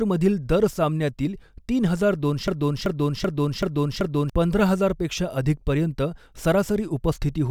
दर सामन्यातील तीन हजार दोनशे पंधरा हजार पेक्षा अधिकपर्यंत सरासरी उपस्थिती